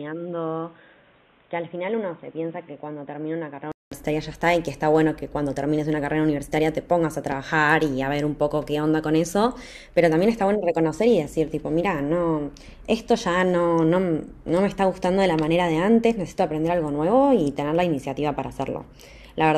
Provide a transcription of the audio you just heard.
estudiando, que al final uno se piensa que cuando termina una carrera universitaria ya está y que está bueno que cuando termines una carrera universitaria te pongas a trabajar y a ver un poco qué onda con eso, pero también está bueno reconocer y decir tipo, mira, no, esto ya no, no, no me está gustando de la manera de antes, necesito aprender algo nuevo y tener la iniciativa para hacerlo. La verdad